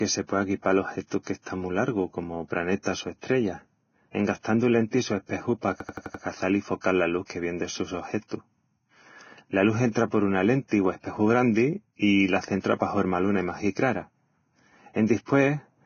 que se puea guipal ojetus qu'están mu largu comu pranetas o estrellas, en gastandu lentis o espejus pa caçal i focal la lus que vien d'essus ojetus. La lus entra por una lenti o espeju grandi i la centra pa hormal una imagi crara. Endispués